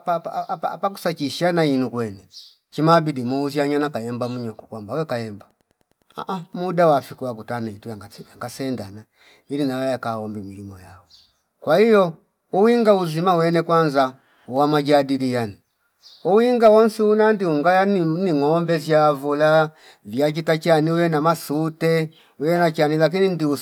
papa apa- apa- apakushajishana inu kwene chima bidi muzsha nyena kayemba mnyo kukwamba we kayemba ahh muda wafiku wakuta metuya ngachike ngasendana ili nayo yakaombi milimo yao kwa hio uwinga uzima uwene kwanza uwa majadiliano uwinga wonsa ndiungaya nim ningombe ziyavula viyachita chane uye na masute uye na chane lakini ndiuswa